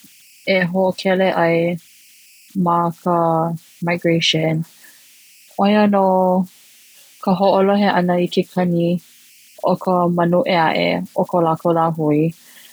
e hoʻokele ai ma ka migration ʻoia no ka hoʻolohe ana i ke kani o ka manu ʻe aʻe o ko lākou lāhui,